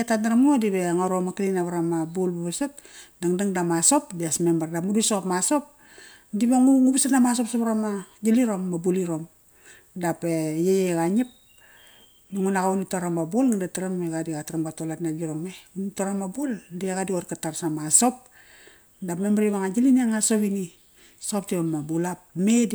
ya tatnaram ngo dive ngo ru ama klina varama bul. Ba vasat, dangdang dama asop, dias memar. Dap madu soqop ma soap ma asop, dive ngu, ngu vasat nama asop savarama gilirom ama bul irom. Dap a yeye qa ngiap, da ngu naqa uni tor ama bul, ngada taram i qa di qataram qa tualat na girong me. Uni tor ama bul, di aiqa di qoir ka tar sama asop. Dap memar iva nga gilini anga sovini, soqop diva ma bulap me